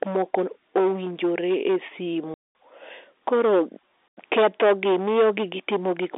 ma ok owinjore e simo koro ketho gi miyo gi timo gik